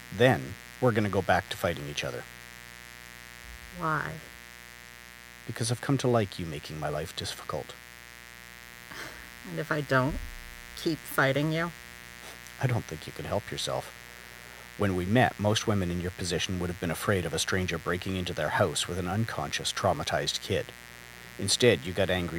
Then we're going to go back to fighting each other. Why? Because I've come to like you making my life difficult. And if I don't keep fighting you? I don't think you could help yourself. When we met, most women in your position would have been afraid of a stranger breaking into their house with an unconscious, traumatized kid. Instead, you got angry